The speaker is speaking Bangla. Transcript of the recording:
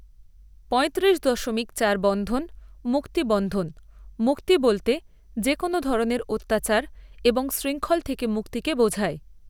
পয়ত্রিশ দশমিক চার বন্ধন, মুক্তি বন্ধন, মুক্তি বলতে যে কোনো ধরনের অত্যাচার বা শৃংখল থেকে মুক্তিকে বোঝায়।